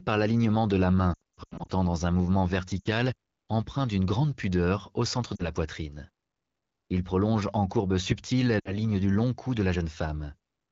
par l'alignement de la main, remontant dans un mouvement vertical, empreint d'une grande pudeur au centre de la poitrine. Il prolonge en courbe subtile la ligne du long cou de la jeune femme.